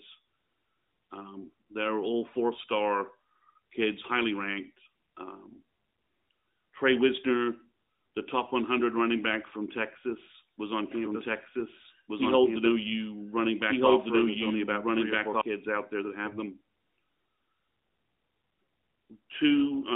Um, they're all four star kids, highly ranked. Um, Trey Wisner, the top 100 running back from Texas, was on campus. He holds an OU running back offer. There's only about three or four kids out there that have them. Two